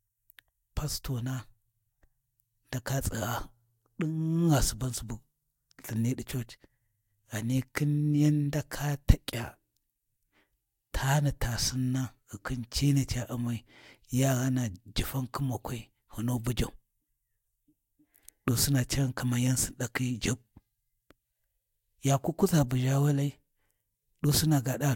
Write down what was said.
pastona ndaka tsigha ɗingha suban subu lthin ni ɗi church ghani khin yan ndaka taƙya tani ta Sinna ghikhin cini ca Amai ya ghana jifan khin makwai hunu bujau, ɗusina Cahin kaman yan sinɗakhi juɓɓ, yaku kuʒa bu ʒha walai, ɗusina ga ɗa